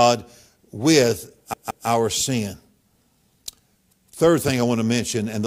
God with our sin. Third thing I want to mention, and